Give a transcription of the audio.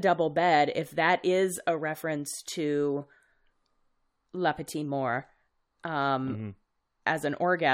Double Bed, if that is a reference to La Petite Mort um, mm-hmm. as an